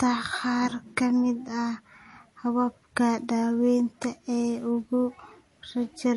qaar ka mid ah hababka daawaynta ee ugu rajada